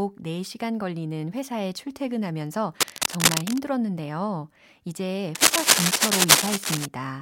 4시간 걸리는 회사에 출퇴근하면서 정말 힘들었는데요. 이제 회사 근처로 이사했습니다.